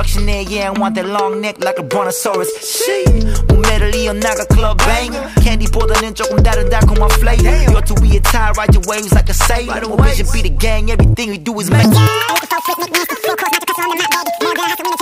junction Yeah, I want that long neck like a brontosaurus. Shit, we met a Leo Naga club banger. Candy pour the ninja, I'm dad and my flavor. You ought to be a tie, ride your waves like a sailor. My vision be the gang, everything we do is major. I like a faux freak, McNasty. Full course, macho, custom, I'm the mop baggy. More than a hustle, we in the church,